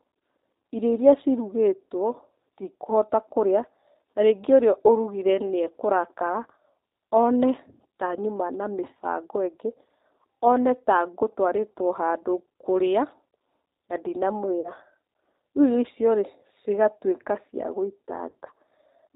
irio iria cirugĩtwo ndikũhota kũrĩa, na rĩngĩ ũrĩa ũrugire nĩeũrakara one ta nyuma na mĩbango ĩngĩ, one ta ngũwarĩtwo handũ kũrĩa na ndinamwĩra, rĩu irio ico-rĩ cigatuĩka cia gũitanga.